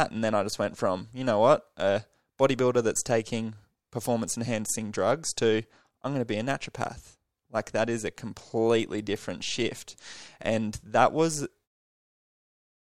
And then I just went from, you know what, a bodybuilder that's taking performance enhancing drugs to I'm going to be a naturopath. Like that is a completely different shift. And that was, and I'll be honest, like that